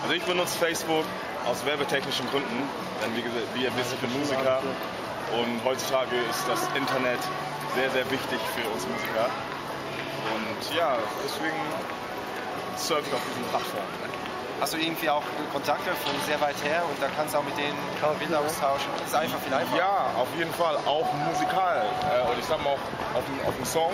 Also ich benutze Facebook aus werbetechnischen Gründen, denn wie, wie ihr wisst, ich bin Musiker und heutzutage ist das Internet sehr, sehr wichtig für uns Musiker. Und ja, deswegen surfe ich auf diesen Plattformen. Ne? hast du irgendwie auch Kontakte von sehr weit her und da kannst du auch mit denen Bilder austauschen. Das ist einfach viel einfacher. Ja, auf jeden Fall, auch musikal. Äh, und ich sag mal auch auf dem, auf dem Song,